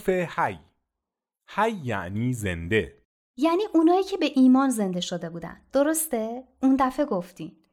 حی. حی یعنی زنده. یعنی اونایی که به ایمان زنده شده بودن. درسته؟ اون دفعه گفتین.